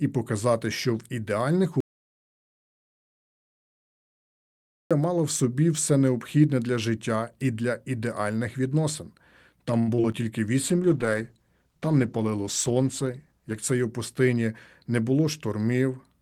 і показати, що в ідеальних мала в собі все необхідне для життя і для ідеальних відносин. Там було тільки вісім людей, там не палило сонце, як це й у пустині, не було штормів,